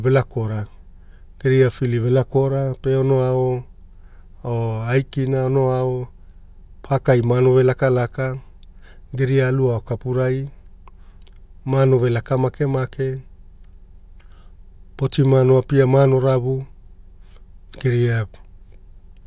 velakora, geria field velakora pe ono ao aa, ono ao park ai mano velakalaka, geria alu ao kapurai mano velaka makemake, poti mano apia mano ravu geria